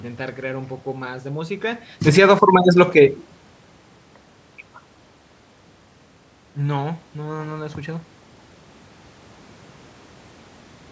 intentar crear un poco más de música. De cierta forma es lo que... No, no, no, no, no he escuchado.